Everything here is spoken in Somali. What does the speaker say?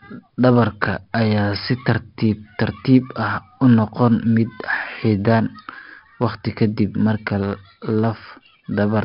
dhabarka ayaa si tartiib tartiib ah u noqda mid xaddidan waqti ka dib marka laf dhabarta